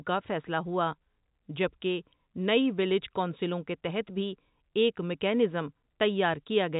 کا فیصلہ ہوا جبکہ نئی ویلیج کونسلوں کے تحت بھی ایک میکنزم تیار کیا